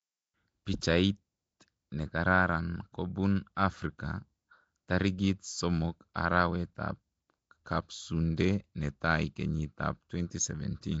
Pichait nekararn kobun Afrika; tarikit somok arawet ab kapsunde netai kenyit ab 2017